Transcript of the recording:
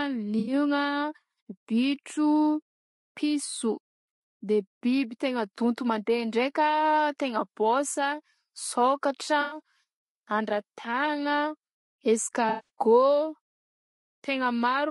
a liona a; bitro, piso; de ny biby tena donto mandeha ndreka tena bôsa: sôkatra, andratagna; escargôt, tegna maro